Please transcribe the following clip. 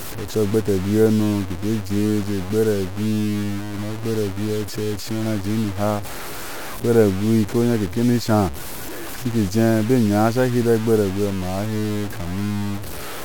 ocu agbeti a gui hano, ke he je jéé gber a gui kebik na gbeti agui, a cɛi a cerá a jé ni iha, gber a gui, ko inya keki ni ishá nike jé ibe iŋya asha hide a gber a. gui a mahe kami